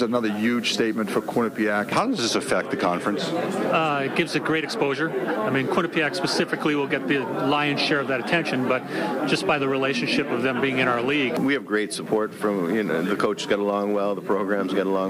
another huge statement for Quinnipiac. How does this affect the conference? Uh, it gives it great exposure. I mean, Quinnipiac specifically will get the lion's share of that attention, but just by the relationship of them being in our league. We have great support from, you know, the coaches got along well, the programs got along